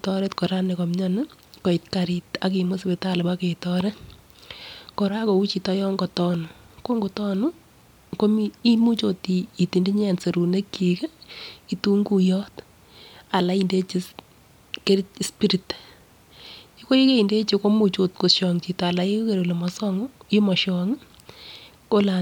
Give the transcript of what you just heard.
kotoret koraa nikomioni koit karit ak kimut sipitali boketoret . Kora kou chito yon kotonu ko ngotonu komii imuche ot itindiye. Serunek chik kii kitingunguyot anan indechi kerch spirit ko yekendechi ko imuch ot koshong chito yeker ile moshongu yemoshongi ko Alan